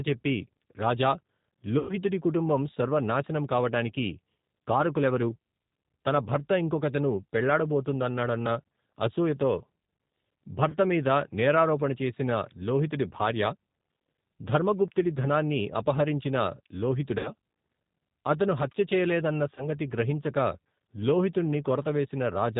చెప్పి రాజా లోహితుడి కుటుంబం సర్వనాశనం కావటానికి కారకులెవరు తన భర్త ఇంకొకతెను పెళ్ళాడబోతున్నాడన్న అసూయతో భర్త మీద నేరారోపణ చేసిన లోహితుడి భార్యా ధర్మగుప్తుడి ధనాన్ని అపహరించిన లోహితుడా అతను హత్య చేయలేదన్న సంగతి గ్రహించక లోహితుణ్ణి కొరతవేసిన రాజా